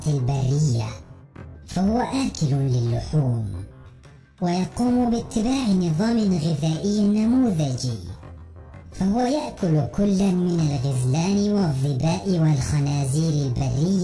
البرية فهو آكل للحوم ويقوم باتباع نظام غذائي نموذجي فهو يأكل كلا من الغزلان والظباء والخنازير البرية